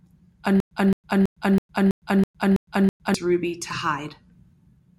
A Ruby to hide.